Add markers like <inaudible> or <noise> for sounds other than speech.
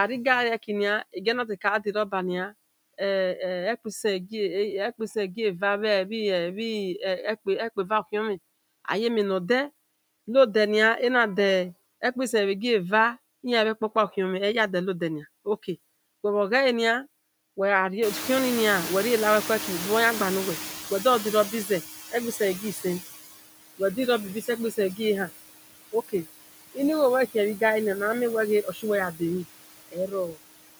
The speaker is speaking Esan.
ghari ghali erieki nin egion natake ghadi rubber nia ekpoisen egieva bhi <hesitation> ekpe va bhi okhion mhen aiyemien node nodenia ena de ekpi ise bhi eghie va ole aya de node nia ok uwe gha rioni aeki bobhor yan gbenuwe uwe dho di ize okpi sen bhi hi sen uwe di rubber beana ekpisen bhiye han ok inigho uwe ghi khien bhigale no ganshiu yademhin ero